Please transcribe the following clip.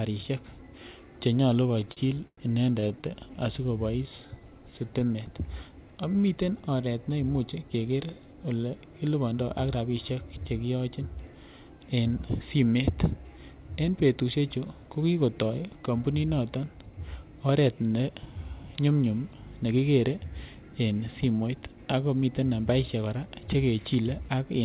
Che nyolu kochil inendet asi kobois sitimet miten oret ne imuch keger Ole kilibandoi ak rabisiek Che kiyochin en simet en betusiechu ko ki kotoi kampuninito oret ne nyum nyum ne kigere en simoit ak komiten nambarit Che kechile ak